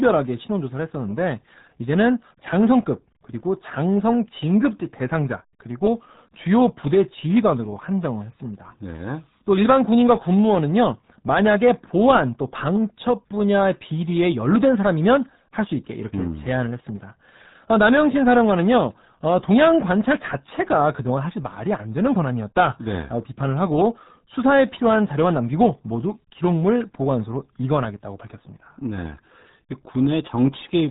문별하게 신원 조사를 했었는데 이제는 장성급 그리고 장성 진급 대상자 그리고 주요 부대 지휘관으로 한정을 했습니다. 네. 또 일반 군인과 군무원은요 만약에 보안 또 방첩 분야 비리에 연루된 사람이면 할 수 있게 이렇게 음. 제안을 했습니다. 어, 남영신 사령관은요, 어, 동양 관찰 자체가 그동안 사실 말이 안 되는 권한이었다라고 네. 비판을 하고 수사에 필요한 자료만 남기고 모두 기록물 보관소로 이관하겠다고 밝혔습니다. 네. 군의 정치 개입도